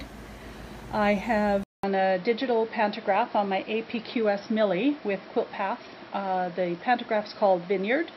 I have done a digital pantograph on my APQS Millie with Quilt Path. Uh, the pantograph's called Vineyard.